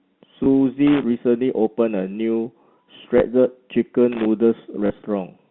Sussie recently opened a new Shredded Chicken Noodles restaurant